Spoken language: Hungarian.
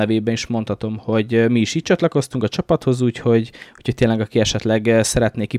nevében is mondhatom, hogy e, mi is így csatlakoztunk a csapathoz, úgyhogy, úgyhogy tényleg aki esetleg e, szeretné